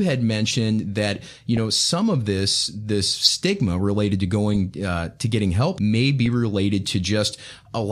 had mentioned that you know some of this this stigma related to going uh, to getting help may be related to just a